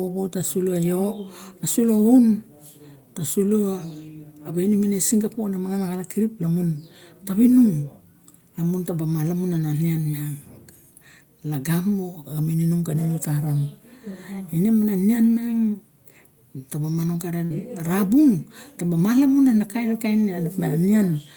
xoxo tasulo un ta sulo a waine mine axalap kirip lamun tavinung lamun taba malamun ana nian miang laganio xa mininong kani mu taram in mana nian miang nutabaa manong karen rabung taba malamun ana kaikain kian